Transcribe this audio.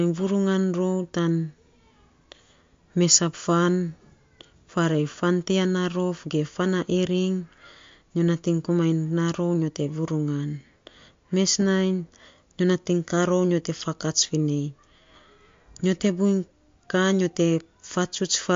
na vurungan rou tan mesa fan faarei fan to ya na rof ge fan a iring, nyo nating komainy na rou nyo te vurungan mes nainy nyo natiny komainy naa rou nyo te fakats fi nei nyo te buiny kaa nyo to faatsuts